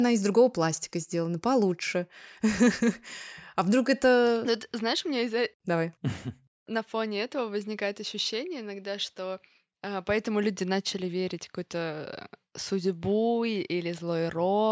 она из другого пластика сделана получше, а вдруг ну, это... Знаешь, у меня из-за... Давай. На фоне этого возникает ощущение иногда, что э, Поэтому люди начали верить какой то э, судьбу или злой рок,